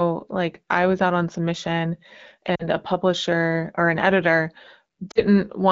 know, like, I was out on submission and a publisher or an editor didn't